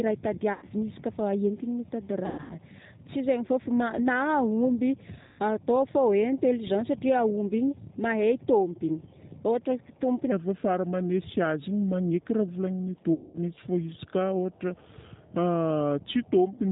raha itadiavigny izy ko fa mitady raha. Tsy zegny fo fa ma na aomby atao fo intelligent satria aomby igny mahay tompiny. Ôhatra ke tompiny manesy azy aviafara azy igny magneky raha volagniny tompiny. Izy ko fa izy ka ôhatra tsy tompiny